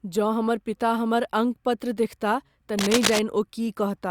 जँ हमर पिता हमर अंकपत्र देखताह तँ नहि जानि ओ की कहताह।